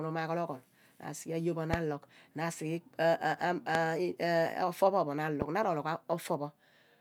ma ghologhol na sighe ayohpho na loqh na siqhe ofor pho pho na loqh na ro loqh